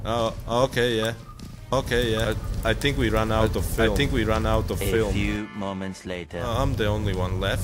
Oh, okay, yeah. I, I think we ran out of film. A few moments later. Oh, I'm the only one left